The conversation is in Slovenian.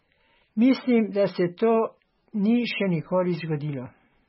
Mislim, da se to ni še nikoli zgodilo.